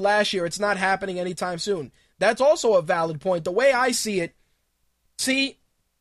last year, it's not happening anytime soon. That's also a valid point. The way I see it, see,